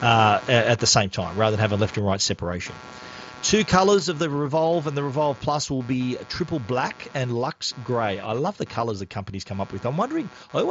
uh, at the same time rather than having left and right separation. Two colours of the Revolve and the Revolve Plus will be triple black and luxe grey. I love the colours the companies come up with. I'm wondering, I always